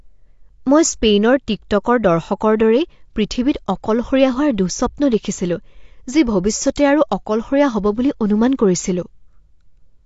মই স্পেইনৰ টিকটকৰ দৰ্শকৰ দৰেই পৃথিৱীত অকলশৰীয়া হোৱাৰ দুঃস্বপ্ন দেখিছিলো যি ভৱিষ্যতে আৰু অকলশৰীয়া হ'ব বুলি অনুমান কৰিছিলোঁ।